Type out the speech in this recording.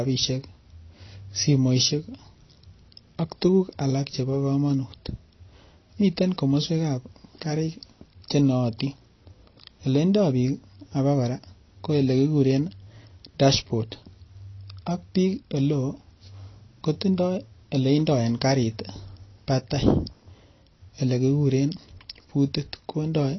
rabisiek, simoisiek ak tuguk alak chebo komonut. Miten komoswekab karit chenootin, ilendo biik obokora koelekikuren dashboard ak biik oleo kotindo leindo en karit batai ilekikuren butit indo